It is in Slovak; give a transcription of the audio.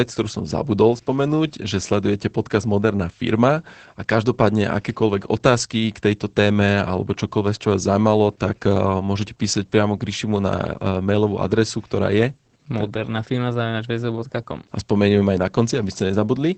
ktorú som zabudol spomenúť, že sledujete podcast Moderná firma a každopádne akékoľvek otázky k tejto téme alebo čokoľvek, čo vás zaujímalo, tak uh, môžete písať priamo k Ríšimu na uh, mailovú adresu, ktorá je Moderná firma znamená väzo.com. A spomenieme aj na konci, aby ste nezabudli.